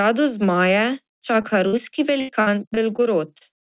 nagrado zmaje čaka ruski velikan Belgorod.